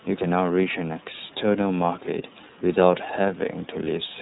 you can now reach an external market without having to leave